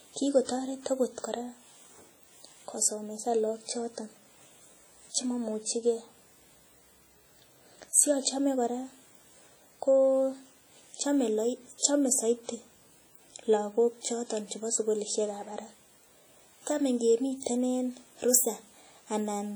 kikotoret okot kora kosomesan biik choton chemomuche gee siachome kora ko chome soiti lakok choton chebo sukulisiek ab barak. Tam ngemiten en rusa anan